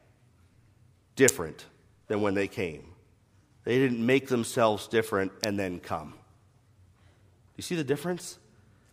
different than when they came. They didn't make themselves different and then come. You see the difference?